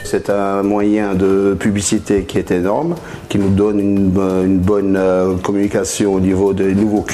C'est un moyen de publicité qui est énorme, qui nous donne une, bonne euh, communication au niveau des nouveaux